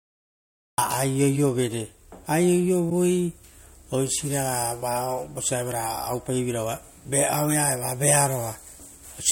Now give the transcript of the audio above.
ra aioiovera. aioio vo ra oisiraga evara aupaivera uva aue aeva vearoa. Osia